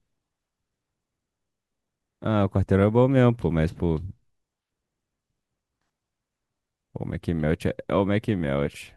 Ah, o quarteirão é bom mesmo, pô, mas, pô, o McMelt é, é o McMelt.